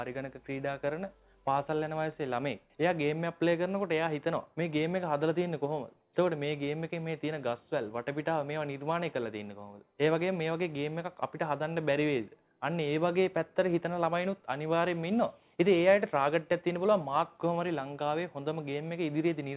පරිගණක ක්‍රීඩා කරන පාසල් යන වයසේ ළමේ එයා ගේම ප්ලේ කරනකොට එයා හිතනවා මේ ගේම එක හදලා තියෙන්නේ කොහොමද? එතකොට මේ ගේම් එකේ මේ තියෙන ගස්වැල් වටපිටාව මේවා නිර්මාණය කරලා තියෙන්නේ කොහොමද? ඒ වගේම මේ වගේ ගේම් එකක් අපිට හදන්න බැරි වේද? අන්න ඒ වගේ පැත්තට හිතන ළමයිනුත් අනිවාර්යයෙන්ම ඉන්නවා. ඉතින් ඒ අයට ටාගට් එකක් තියෙන බලව මාත් කොහොම හරි ලංකාවේ හොඳම ගේම් එක ඉදිරියේදී